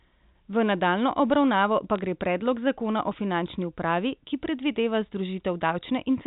V nadaljnjo obravnavo pa gre predlog zakona o finančni upravi, ki predvideva združitev davčne in